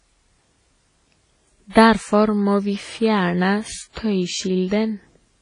Derfor må vi fjerne støykilden.